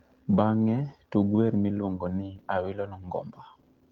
Bang'e, tug wer miluongo ni awilo longomba